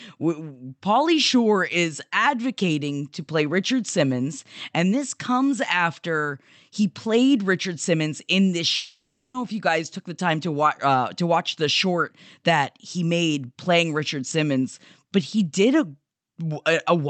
Pauly Shore is advocating to play Richard Simmons, and this comes after he played Richard Simmons in this know if you guys took the time to watch uh, to watch the short that he made playing Richard Simmons, but he did a a,